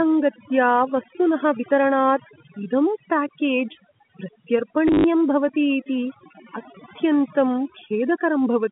असङ्गत्या वस्तुनः वितरणात् इदं प्याकेज् प्रत्यर्पणीयं भवति इति अत्यन्तं खेदकरं भवति।